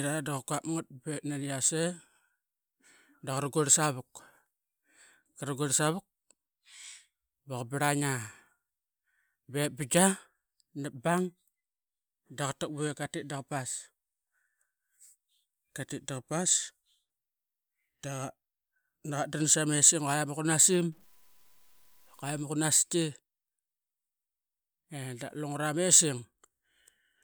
daqa quapngat bep naniase daqaruyer savuk. Qarguer savuk baqa barlanga bep bing a napbang daqa tak bu ip katit daqa pas, katit daqa pas. Daqa nin qatdan sama esing iquay ama qunasim dap kuai ama dap quas eh dap lungura. Messing